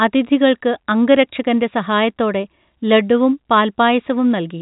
അതിഥികൾക്ക് അംഗരക്ഷകന്റെ സഹായത്തോടെ ലഡ്ഢുവും പാൽപ്പായസവും നൽകി